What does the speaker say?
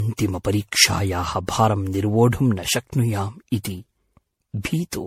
अन्तिमपरीक्षायाः भारं निर्वोढुं न शक्नुयाम् इति भीतोऽहम्।